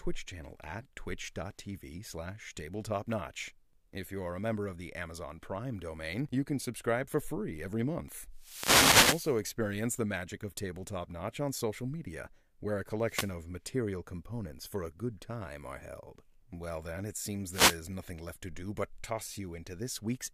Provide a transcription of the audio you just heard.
Twitch channel at twitch.tv slash tabletopnotch. If you're a member of the Amazon Prime domain, you can subscribe for free every month. You can also experience the magic of Tabletop Notch on social media, where a collection of material components for a good time are held. Well, then, it seems there is nothing left to do but toss you into this week's